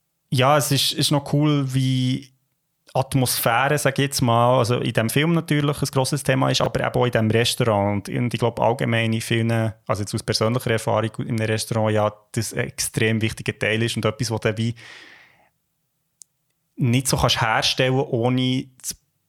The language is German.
ja, es ist, ist noch cool, wie Atmosphäre, sage ich jetzt mal, also in dem Film natürlich ein grosses Thema ist, aber eben auch in dem Restaurant. Und ich glaube allgemein in vielen, also jetzt aus persönlicher Erfahrung in einem Restaurant, ja, das ein extrem wichtiger Teil ist und etwas, was du wie nicht so kannst herstellen ohne